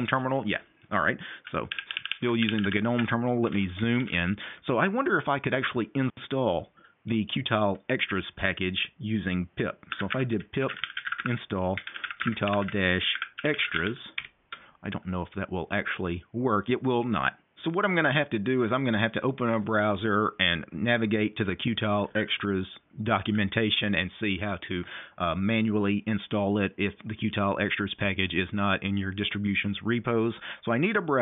terminal? Yeah. All right. So still using the GNOME terminal. Let me zoom in. So I wonder if I could actually install the Qtile extras package using pip. So if I did pip install qtile-extras, I don't know if that will actually work. It will not. So what I'm going to have to do is I'm going to have to open a browser and navigate to the Qtile Extras documentation and see how to uh, manually install it if the Qtile Extras package is not in your distribution's repos. So I need a